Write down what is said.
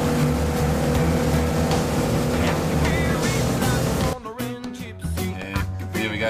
go,